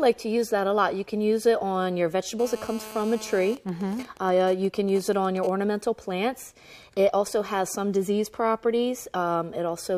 like to use that a lot. You can use it on your vegetables. It comes from a tree. Mm -hmm. uh, you can use it on your ornamental plants. It also has some disease properties. Um, it also